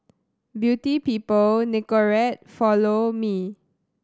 Beauty People Nicorette Follow Me